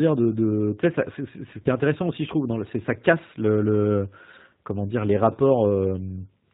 dire, de, tu ce qui est intéressant aussi, je trouve, dans c'est ça casse le, comment dire, les rapports. Euh,